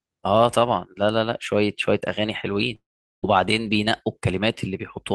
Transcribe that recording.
آه طبعا لا لا لا شوية شوية أغاني حلوين وبعدين بينقوا الكلمات اللي بيحطوها